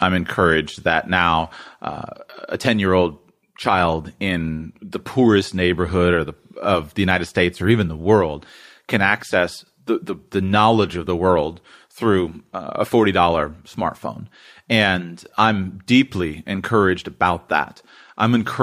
I'm encouraged that now uh, a ten year old child in the poorest neighborhood or the of the United States or even the world can access the, the, the knowledge of the world through uh, a $40 smartphone. And I'm deeply encouraged about that. I'm